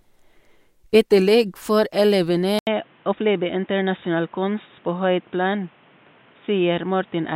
I tillegg får elevene oppleve internasjonal kunst på høyt plan, sier Morten